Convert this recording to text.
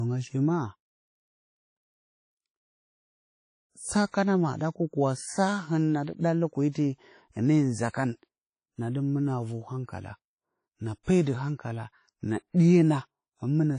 ɗwangashe ma? Sa kana ma ɗa koh kuwa sa hɨnna dɨ ɗa lokati hɨne nza kan na dɨ mɨna a vər hankala na pe də hankala na dɨiyə na mɨnə